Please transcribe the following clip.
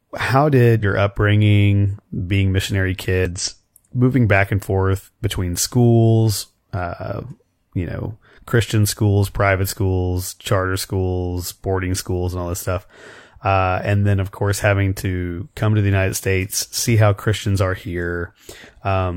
how did your upbringing, being missionary kids, moving back and forth between schools, uh, you know, Christian schools, private schools, charter schools, boarding schools, and all this stuff. Uh, and then, of course, having to come to the United States, see how Christians are here. Um,